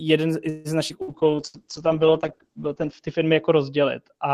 jeden z našich úkolů, co, co tam bylo, tak byl ten, v ty firmy jako rozdělit